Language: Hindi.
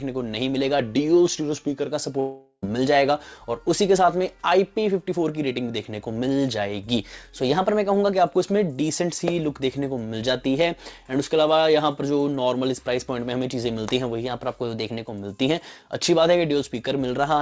देखने को नहीं मिलेगा डीओ स्टीरो स्पीकर का सपोर्ट मिल जाएगा और उसी के साथ में आई की रेटिंग देखने को मिल जाएगी सो यहाँ पर मैं कहूँगा कि आपको इसमें डिसेंट सी लुक देखने को मिल जाती है एंड उसके अलावा यहाँ पर जो नॉर्मल इस प्राइस पॉइंट में में हमें चीज़ें मिलती हैं वही यहाँ पर आपको देखने को मिलती हैं अच्छी बात है कि ड्यूल स्पीकर मिल रहा